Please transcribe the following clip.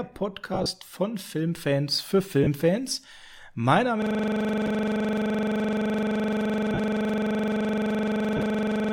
Podcast von Filmfans für Filmfans. Mein Name